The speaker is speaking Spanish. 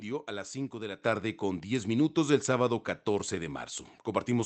Indio a las 5 de la tarde con 10 minutos del sábado 14 de marzo. Compartimos